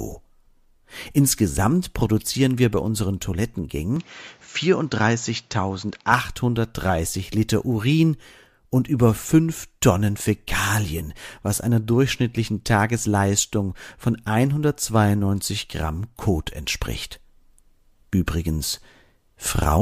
Insgesamt produzieren wir bei unseren Toilettengängen 34.830 Liter Urin und über fünf Tonnen Fäkalien, was einer durchschnittlichen Tagesleistung von 192 Gramm Kot entspricht. Übrigens, Frauen